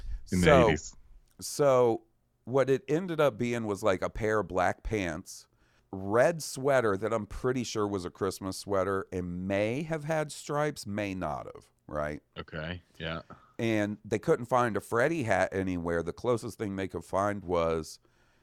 in so, the 80s. So, what it ended up being was like a pair of black pants, red sweater that I'm pretty sure was a Christmas sweater and may have had stripes, may not have, right? Okay, yeah. And they couldn't find a Freddy hat anywhere. The closest thing they could find was